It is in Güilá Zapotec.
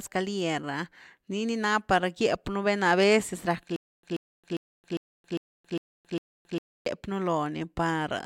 scalier’ah nii ni na par guiep nú val´na aveces rack chep nú lo ni par,